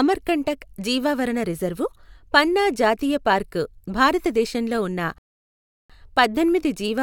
అమర్కంటక్ జీవావరణ రిజర్వు, పన్నా జాతీయ పార్కు భారతదేశంలో ఉన్న పద్దెనిమిది